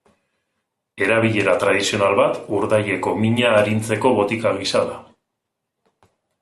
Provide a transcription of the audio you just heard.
Erabilera tradizional bat urdaileko mina arintzeko botika gisa da.